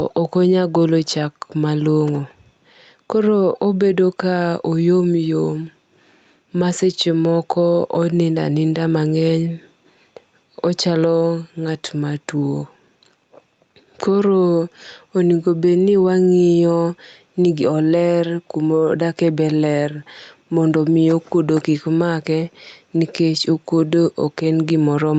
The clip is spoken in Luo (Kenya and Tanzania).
on onyal golo chak malongo. Koro obedo ka oyom yom ma seche moko onindo aninda mang'eny, onyalo ngat matuo. Koro onego bed ni wangiyo ni oler kumodakjie be ler mondo mi okuodo kik make nikech okuodo ok en gimoro